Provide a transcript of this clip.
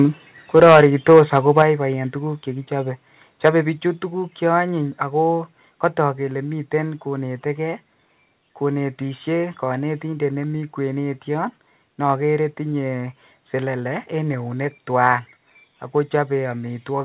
kororitos ak ko boiboi en tukuk chekichobe, chobe bichu tukuk cheonyiny ak ko kotok kelee miten konetekee konetishe konetindet nemii kwenet yoon nokere tinye selele en eunek twaan ak kochobe amitwokik